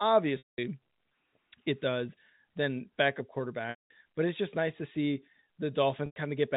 obviously it does than backup quarterbacks. But it's just nice to see the Dolphins kind of get